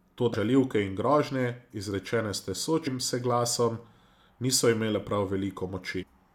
Toda žaljivke in grožnje, izrečene s tresočim se glasom, niso imele prav veliko moči.